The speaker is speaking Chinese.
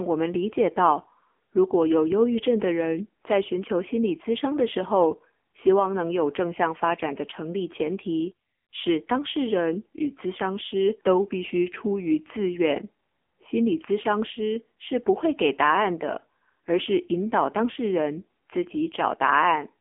我们理解到，如果有忧郁症的人在寻求心理咨商的时候，希望能有正向发展的成立前提，是当事人与咨商师都必须出于自愿。心理咨商师是不会给答案的，而是引导当事人自己找答案。